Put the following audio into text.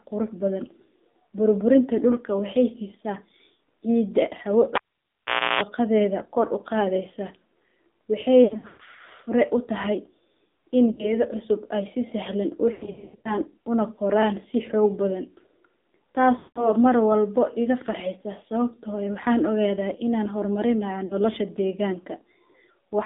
qurux badan. Burburinta dhulka waxay siisaa ciidda hawo nafaqadeeda kor u qaadaysa, waxayna fure u tahay in geedo cusub ay si sahlan u xididaan una koraan si xoog badan, taas mar walba iga farxisa sababtoo ah waxaan ogaadaa in aan horumarinayo nolosha deegaanka.